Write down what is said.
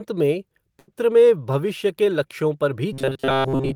में, पत्र में भविष्य के लक्ष्यों पर भी चर्चा होनी